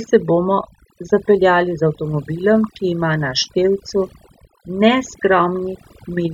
se bomo zapeljali z avtomobilom, ki ima na števcu neskromnih